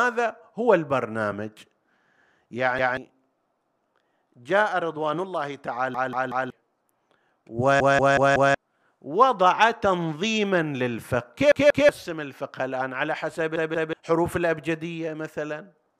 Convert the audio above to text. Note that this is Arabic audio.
هذا هو البرنامج يعني جاء رضوان الله تعالى عليه ووضع تنظيما للفقه كيف نقسم الفقه الان على حسب الحروف الابجديه مثلا